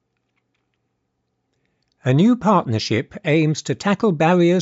A new partnership aims to tackle barriers